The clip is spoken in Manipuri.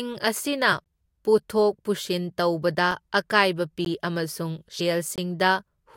ꯑꯁꯤꯅ ꯄꯨꯊꯣꯛ ꯄꯨꯁꯤꯟ ꯇꯧꯕꯗ ꯑꯀꯥꯢꯕ ꯄꯤ ꯑꯃꯁꯨꯡ ꯁꯦꯜꯁꯤꯡꯗ